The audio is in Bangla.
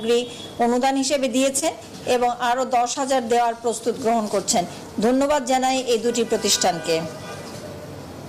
অনুদান হিসেবে দিয়েছেন এবং আরও দশ হাজার দেওয়ার প্রস্তুত গ্রহণ করছেন ধন্যবাদ জানাই এই দুটি প্রতিষ্ঠানকে